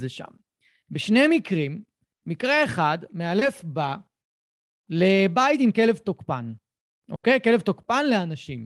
זה שם. בשני מקרים, מקרה אחד, מאלף בא לבית עם כלב תוקפן, אוקיי? כלב תוקפן לאנשים.